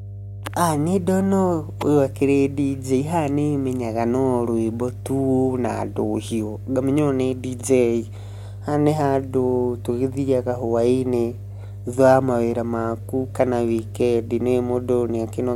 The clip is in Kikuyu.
Niĩ ndona ũũ, ũyũ akĩrĩ dj, haha nĩmenyaga no rũimbo tuu na ndũhio, ngamenya ũyũ nĩ dj. Haha nĩ handũ tũgĩthiaga hwainĩ, thutha wa mawĩra maku kana wikendi, nĩ ũĩ mũndũ nĩakĩnogete